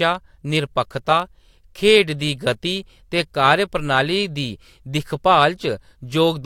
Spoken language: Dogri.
निरपक्खता, खेढ दी गति ते कार्यप्रणाली दी दिक्खभाल च जोगदान